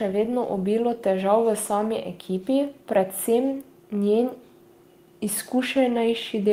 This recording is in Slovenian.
še vedno obilo težav v sami ekipi, predvsem njen izkušenejši